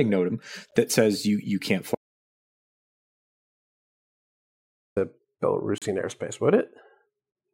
yeah, NOTAM that says you you can't to Belarusian airspace, would it?